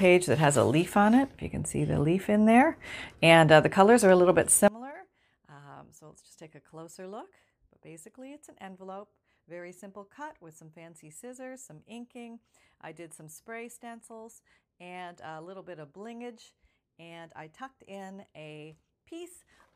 page that has a leaf on it. If you can see the leaf in there. And uh, the colors are a little bit similar. Um, so let's just take a closer look. But basically, it's an envelope, very simple cut with some fancy scissors, some inking. I did some spray stencils and a little bit of blingage. And I tucked in a piece